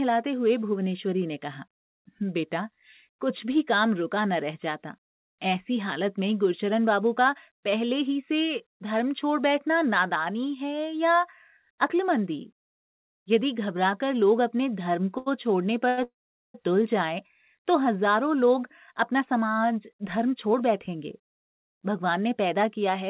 हिलाते हुए भुवनेश्वरी ने कहा बेटा कुछ भी काम रुका न रह जाता ऐसी हालत में गुरचरण बाबू का पहले ही से धर्म छोड़ बैठना नादानी है या अक्लमंदी यदि घबराकर लोग अपने धर्म को छोड़ने पर तुल जाएं, तो हजारों लोग अपना समाज धर्म छोड़ बैठेंगे भगवान ने पैदा किया है